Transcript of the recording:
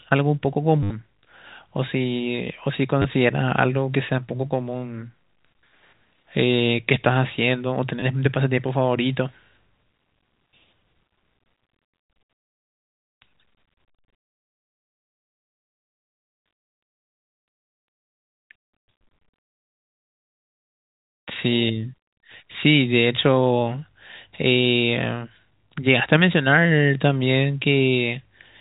algo poco común o si, o si consideras algo que sea poco común eh, que estás haciendo o tenés de pasatiempo favorito. Sí, sí, de hecho, eh, llegaste a mencionar también que